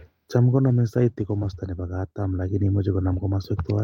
Tam konome saiti komosto nebo katam lakini imuche konam kamswek tuwan